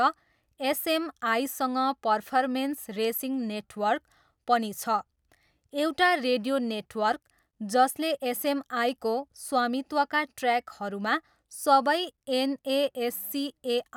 एसएमआईसँग performance racing network पनि छ, एउटा रेडियो नेटवर्क, जसले एसएमआईको स्वामित्वका ट्र्याकहरूमा सबै एनएएससिएआर